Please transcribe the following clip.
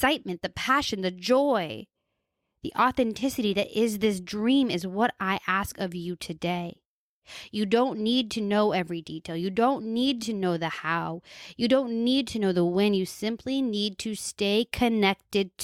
excitement, the passion, the joy, the authenticity that is this dream is what I ask of you today. You don't need to know every detail. You don't need to know the how. You don't need to know the when. You simply need to stay connected